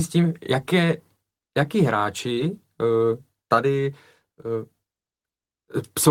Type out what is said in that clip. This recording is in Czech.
s tím, jaké, jaký hráči uh, tady uh,